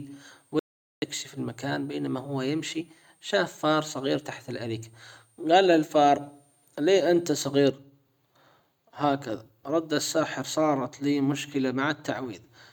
وبدأ يستكشف المكان بينما هو يمشي شاف فار صغير تحت الاريكة جال للفار ليه انت صغير هكذا؟ رد الساحر صارت لي مشكلة مع التعويذة